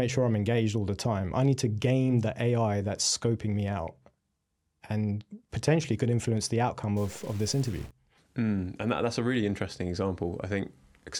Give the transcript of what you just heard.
make sure I'm engaged all the time. I need to game the AI that's scoping me out and potentially could influence the outcome of, of this interview. Mm, and that, that's a really interesting example. I think because